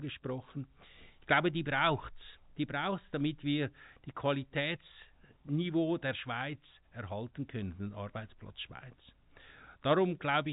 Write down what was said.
angesprochen. Ich glaube, die braucht's. Die braucht's, damit wir die Qualitätsniveau der Schweiz erhalten können, den Arbeitsplatz Schweiz. Darum glaube